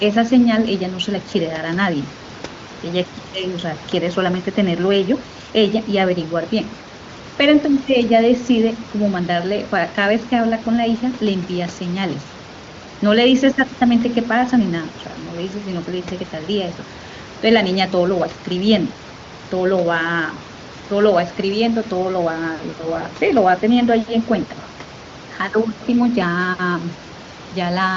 esa señal, ella no se la quiere dar a nadie. Ella quiere, o sea, quiere solamente tenerlo ello, ella y averiguar bien. Pero entonces ella decide como mandarle, para cada vez que habla con la hija, le envía señales No le dice exactamente qué pasa ni nada, o sea, no le dice, sino que le dice que tal día esto. Entonces la niña todo lo va escribiendo, todo lo va, todo lo va escribiendo, todo lo va, lo va, sí, lo va teniendo ahí en cuenta. Al último ya, ya la,